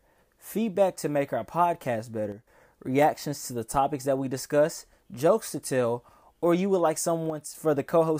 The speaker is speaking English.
feedback to make our podcast better, reactions to the topics that we discuss, jokes to tell, or you would like someone for the co host